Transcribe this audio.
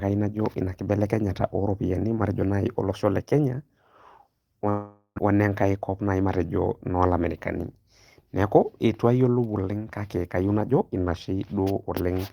nakayiou najo Ina keibelekenya oropiani matejo naaji olosho le Kenya o nenkai kop matejo naaji ilamaerikani. Neaku mayiolo sii duo oleng' neaku ayou najo Ina sii duo